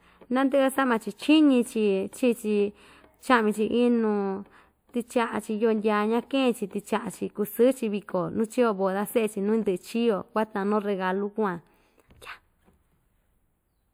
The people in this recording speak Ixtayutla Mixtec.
nandɨꞌɨ‑ka saꞌa maa‑chi chiñi‑chi chiꞌi‑chi chaꞌmi‑chi inu tɨchaꞌa‑chi yoo ndyaa‑ña keen‑chi tɨchaꞌa‑chi kusɨɨ‑chi viko nuu chiyo boda seꞌe‑chi nuu indɨꞌɨ ichi‑yo kuatanu regalu kuu van yaa.